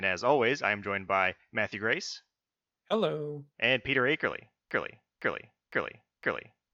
as always, I am joined by Matthew Grace. Hello. And Peter Akerley.